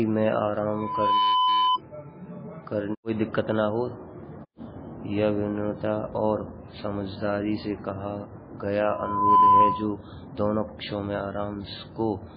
मैं आराम करने के कारण मा कोई दिक्कत ना हो। यहाँ विनम्रता और समझदारी से कहा गया अनुरोध है, जो दोनों पक्षों में आराम को